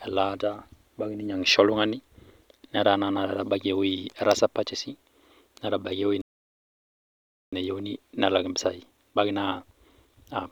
elaata ebaiki ninyiang'ishe oltung'ani netaa naatenakata etabaikia ewueji netaa etaasa purchasing netabaikia ewueji nayieuni mpisai ebaiki naa